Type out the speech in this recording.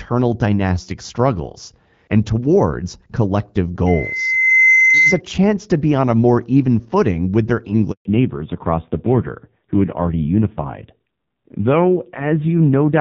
internal dynastic struggles and towards collective goals. It was a chance to be on a more even footing with their English neighbors across the border who had already unified. Though, as you no